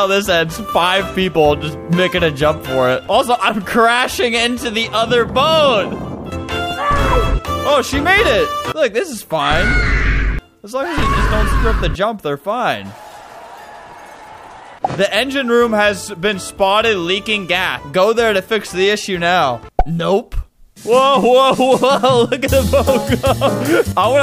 this ends. Five people just making a jump for it. Also, I'm crashing into the other boat! Oh, she made it! Look, this is fine. As long as they just don't screw up the jump, they're fine. The engine room has been spotted leaking gas. Go there to fix the issue now. Nope. Whoa, whoa, whoa, look at the boat go. I want